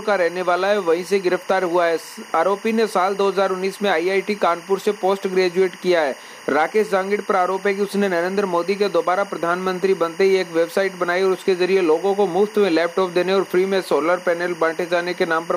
का रहने वाला है वहीं से गिरफ्तार हुआ है आरोपी ने साल दो में आई कानपुर से पोस्ट ग्रेजुएट किया है राकेश जांगिड़ पर आरोप है कि उसने नरेंद्र मोदी के दोबारा प्रधानमंत्री बनते ही एक वेबसाइट बनाई और उसके जरिए लोगों को मुफ्त में लैपटॉप देने और फ्री में सोलर पैनल बांटे जाने के नाम पर